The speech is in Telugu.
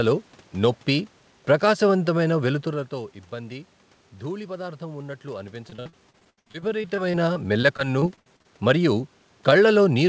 నొప్పి, ప్రకాశవంతమైన వెలుతురులతో ఇబ్బంది, ధూళి పదార్థం ఉన్నట్లు అనిపించడం, విపరీతమైన మెల్లకన్ను మరియు కళ్లలో నీరు